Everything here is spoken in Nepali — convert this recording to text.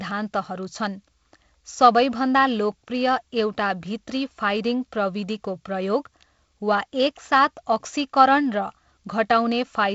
सिद्धान्तहरू छन्, सबैभन्दा लोकप्रिय एउटा भित्री फायरिङ प्रविधिको प्रयोग, वा एक साथ अक्सिकरण र घटाउने